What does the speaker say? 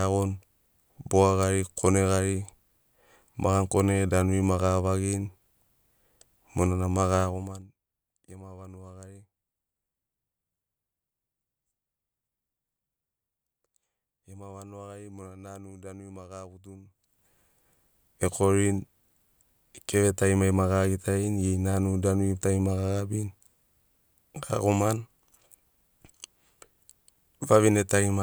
gaiagoni boga gari kone gari magani kone danuri ma gavagirini monana ma gaiagomani gema vanuga gari. Gema vanuga gari monana nanu danuri ma gagutuni ekorini keve tarimari ma gagitarini geri nanu danuri tari ma gagabini gaiagomani vavine tari ma